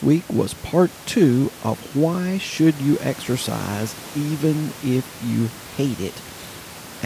week was part two of why should you exercise even if you hate it?